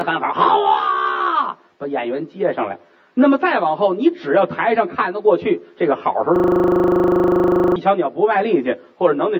喊好，好啊！把演员接上来，那么再往后，你只要台上看得过去，这个好是落一瞧你要不卖力气，或者能力